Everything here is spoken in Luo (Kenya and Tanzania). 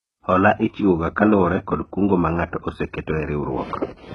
Hola ichiwo ga kaluwore kod kungo ma ng'ato oseketo e riwruok